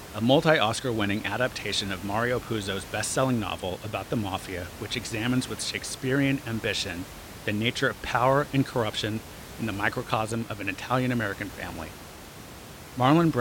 a multi Oscar winning adaptation of Mario Puzo's best selling novel about the mafia, which examines with Shakespearean ambition the nature of power and corruption in the microcosm of an Italian American family. Marlon